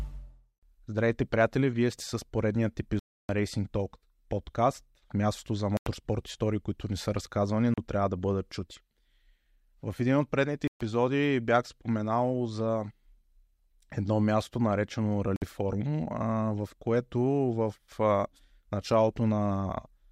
Здравейте, приятели! Вие сте с поредният епизод на Racing Talk подкаст, мястото за моторспорт истории, които не са разказвани, но трябва да бъдат чути. В един от предните епизоди бях споменал за едно място, наречено Рали Форум, в което в началото на